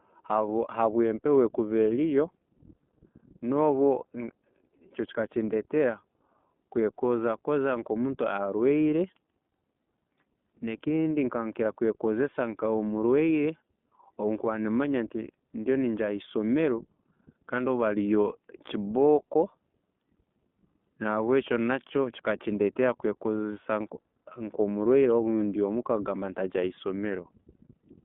habwembeho erikuba eriyo nobu nikyo kikaba kindeetera kwekozakoza nkomuntu owarwiire, nekindi nkaba nkira kwekozesa nkomurwiire obundikuba nimanya nti ndiyo ninjya haisomero kandi obu hariyo kibooko nahabwekyo nakyo kikaba kindeetera kwekozesa nkomurwiire obu ndi omuka kugamba ntajya haisomero